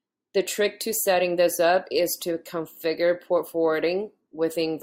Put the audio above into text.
The trick to setting this up is to configure port forwarding within